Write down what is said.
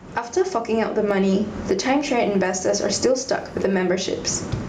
after forking out the money the timeshare investors are still stuck with the memberships